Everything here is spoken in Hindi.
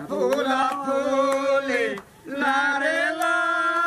फुला फुले लारे लान